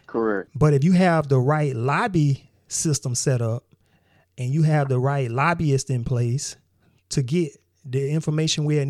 correct. But if you have the right lobby system set up, and you have the right lobbyist in place to get the information where it